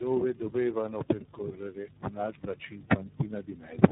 Dove dovevano percorrere un’altra cinquantina di metri